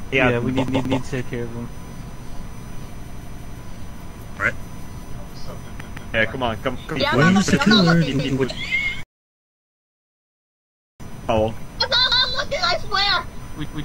Yeah, yeah we need to take care of them. Right? Yeah, come on, come, come. Yeah, I'm not looking, I'm not looking. I'm not looking, I swear! We